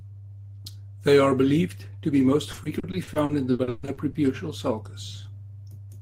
They are believed to be most frequently found in the balanopreputial sulcus.